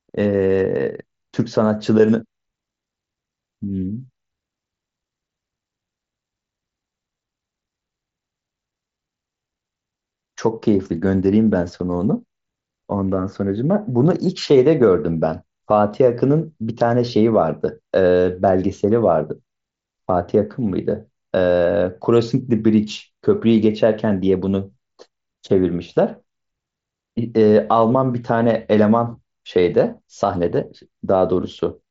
eee, Türk sanatçılarını Hmm, çok keyifli göndereyim ben sana onu. Ondan sonracığıma bunu ilk şeyde gördüm ben. Fatih Akın'ın bir tane şeyi vardı. Eee, belgeseli vardı. Fatih Akın mıydı? Eee Crossing the Bridge, köprüyü geçerken diye bunu çevirmişler. e, Alman bir tane eleman şeyde sahnede daha doğrusu